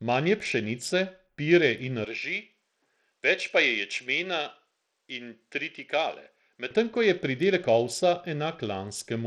Manj je pšenice, pire in rži, več pa je ječmena in tritikale, medtem ko je pridelek ovsa enak lanskemu.